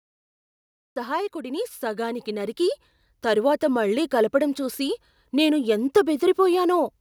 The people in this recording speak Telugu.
మేజిక్ సహాయకుడిని సగానికి నరికి, తరువాత మళ్ళీ కలపడం చూసి నేను ఎంత బెదిరిపోయానో.